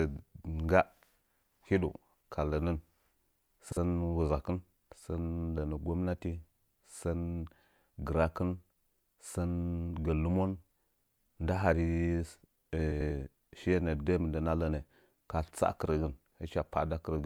ngga hidəu ka lənən sən wuzakɨn sən lənə gwamnati sən gɨrakin sən gə lɨmon nda hari shiye nə'ə də'ə mɨndəna gə ka tsa'a kɨrəgən ka pa'ada kɨrəgən